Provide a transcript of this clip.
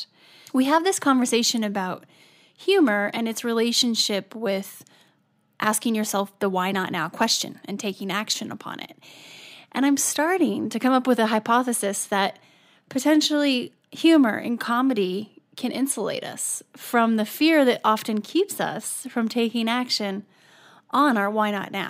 We have this conversation about humor and its relationship with asking yourself the why not now question and taking action upon it. And I'm starting to come up with a hypothesis that potentially humor and comedy can insulate us from the fear that often keeps us from taking action on our why not now.